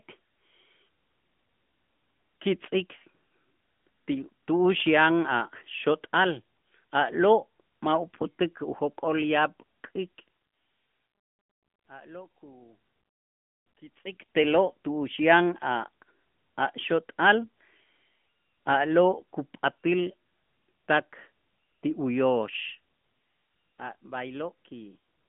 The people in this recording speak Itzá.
kitz'ik ti tu'ux yan a' xot'al a'lo' ma' upät'ik ujok'ol yaab' k'ik', a'lo' ku kitz'ik te'lo' tu'ux yan a' a' xot'al, a'lo' kupat'äl tak ti uyox a' b'aylo' ki-